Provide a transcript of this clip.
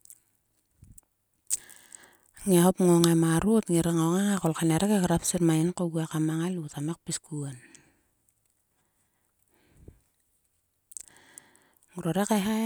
Ngiak hop knongai marot. ngira ngong kngai a kolkha ner ngai gerap kris mang ngein oguo ekam a ngalout kam ngai kpis kuon. Ngror ngai kaeha